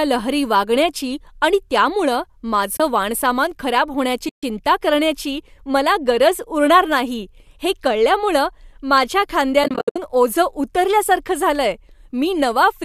लहरी वागण्याची आणि त्यामुळं माझं वाणसामान खराब होण्याची चिंता करण्याची मला गरज उरणार नाही हे कळल्यामुळं माझ्या खांद्यांवरून ओझं उतरल्यासारखं झालंय. मी नवा